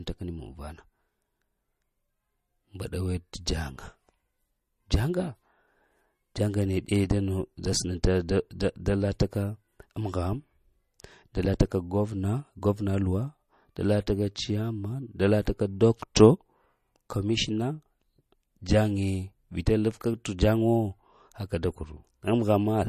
ta kini munvana, mbaɗa weɗ t jaŋa, "jaŋa" jaŋa neɗe da noɗ da sənen ta ka da-da lata ka mham, da lataka gwamna govna luwa, da lafaka ciyaman, da lafaka dokto, komishina, jaŋe vita lefka t jano wo, haka da koru, mham ma